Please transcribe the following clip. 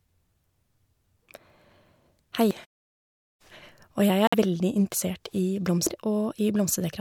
Hei, Og jeg veldig interessert i blomster og i